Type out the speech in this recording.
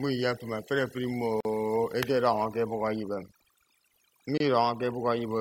mmọ iyefun efuri efuri mmo ekedọño ke ebuk eyip emi, mmo idọñọ ke ebuk eyip